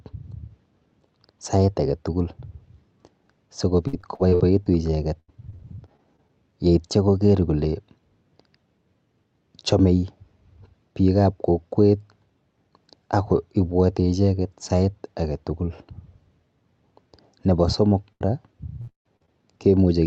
sait aketugul sikobit koboiboitu icheket yeityo koker kole chomei biikap kokwet ako ibwoti icheket sait aketugul. Nepo somok kora kemuchi